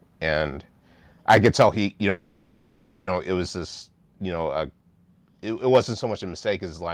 And I could tell he, you know, it was this, you know, a, it, it wasn't so much a mistake as like,